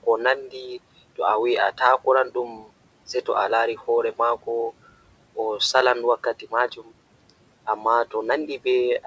njangol ko tawii e njangol kaɓe jooɗi fi njeldu ɗum waawti njiyam, kadi ɓe njangol fiye,